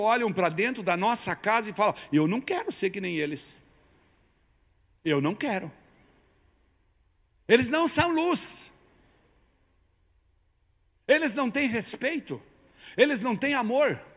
olham para dentro da nossa casa e falam: Eu não quero ser que nem eles. Eu não quero. Eles não são luz. Eles não têm respeito. Eles não têm amor.